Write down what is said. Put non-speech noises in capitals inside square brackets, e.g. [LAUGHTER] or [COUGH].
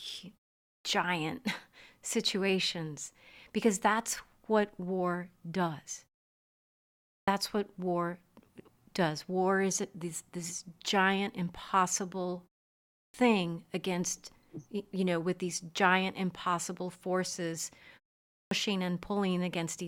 giant [LAUGHS] situations because that's what war does. That's what war does. War is this this giant impossible thing against you know with these giant impossible forces pushing and pulling against